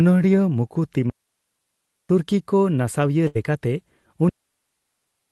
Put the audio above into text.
ᱚᱱᱚᱬᱦᱤᱭᱟᱹ ᱢᱩᱠᱩ ᱛᱤᱢᱢᱟᱱᱟ ᱛᱩᱨᱠᱤᱠᱚ ᱱᱟᱥᱟᱣᱤᱭᱟᱹ ᱞᱮᱠᱟᱛᱮ